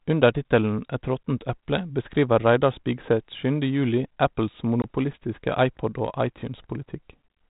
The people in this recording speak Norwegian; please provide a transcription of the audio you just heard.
Under tittelen "Et råttent eple" beskriver Reidar Spigseth sjuende juli Apples monopolistiske iPod- og iTunes-politikk.